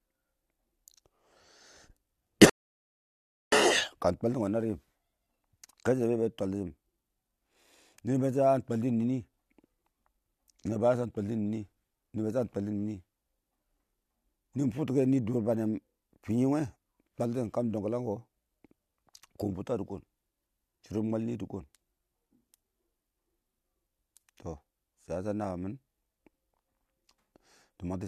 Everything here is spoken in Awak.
kɔ wangi a rɪm kɛshɛ bɛ bɛdi twalti shjin ninəng ba bɛ shɪ ya twalti shɪm nɪɪn, ninəng ba sha shɪ nwatɔn yang twalti shɪm nɪɪn nɪ mɪ fʊktʊ kɛni dʊr ba nɔ fiin fankuwɪ wɛ twaltuu shɪm kamɪ computa, shɪ kwan computadi koom mweni shɪ kwan, tɔ shiyasha naan biyang mɪn tɔ mandi